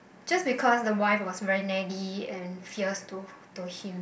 just because the wife was very naggy and fierce to to him